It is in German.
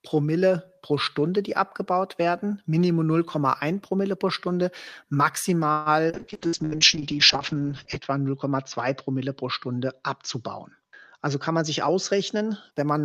Promille pro Stunde, die abgebaut werden. Minimum 0,1 Promille pro Stunde. Maximal gibt es Menschen, die schaffen, etwa 0,2 Promille pro Stunde abzubauen. Also kann man sich ausrechnen, wenn man